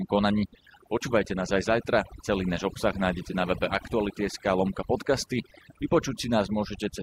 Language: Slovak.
konaní. Počúvajte nás aj zajtra. Celý náš obsah nájdete na webe aktuality.sk lomka podcasty. Vypočuť si nás môžete